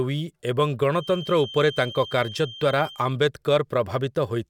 Dewey ଏବଂ ଗଣତନ୍ତ୍ର ଉପରେ ତାଙ୍କ କାର୍ଯ୍ୟ ଦ୍ୱାରା ଆମ୍ବେଦ୍‌କର୍ ପ୍ରଭାବିତ ହୋଇଥିଲେ